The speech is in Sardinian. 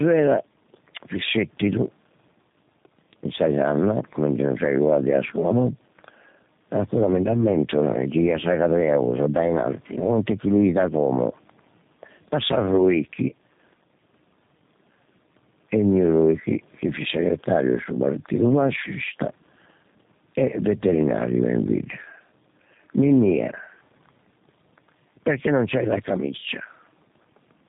sera fit settidu in sa gianna, comente sun sas guardias como ancora mind'ammento, gighiat sa cadrea 'osi addainanti, comente chi lu 'ida como, passa Roich, Ennio Roich chi fit segretariu 'e su paltidu fascista, e veterinariu in bidda, Mimmia perché non c'hai la camicia,